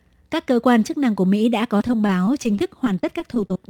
các cơ quan chức năng của Mỹ đã có thông báo chính thức hoàn tất các thủ tục